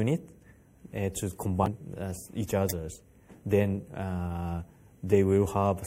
unit uh, to combine each others. Then they will have